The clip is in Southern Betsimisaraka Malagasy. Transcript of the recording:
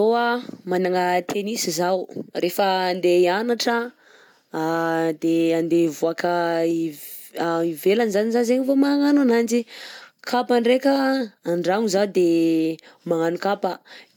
zao: managna tennis zaho rehefa andeha hianatra de andeha hivoaka hivelany zany zaho zegny vaomagnano ananjy, kapa ndreka andragno zaho de magnano kapa,